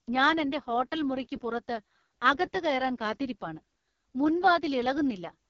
ഞാനെന്‍റെ ഹോട്ടൽ മുറിക്ക് പുറത്ത് അകത്ത് കയറാൻ കാത്തിരിപ്പാണ്, മുൻവാതിൽ ഇളകുന്നില്ല!